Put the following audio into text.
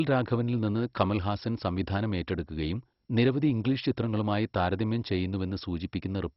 സെൽവരാഘവനിൽ നിന്ന് കമൽഹാസൻ സംവിധാനം ഏറ്റെടുക്കുകയും നിരവധി ഇംഗ്ലീഷ് ചിത്രങ്ങളുമായി താരതമ്യം ചെയ്യുന്നുവെന്ന് സൂചിപ്പിക്കുന്ന